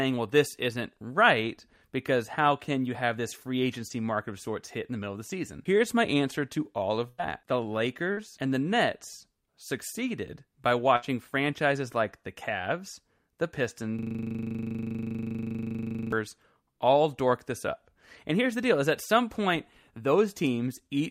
saying well this isn't right because how can you have this free agency market of sorts hit in the middle of the season? Here's my answer to all of that. The Lakers and the Nets succeeded by watching franchises like the Cavs, the Pistons, Spurs all dork this up. And here's the deal is at some point those teams each